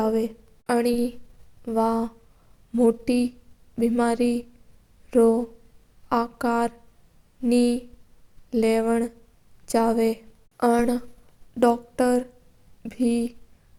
जाव है। डॉक्टर बे दवाई